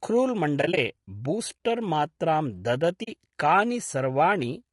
उख्रुल्मण्डले booster मात्रां ददति कानि सर्वाणि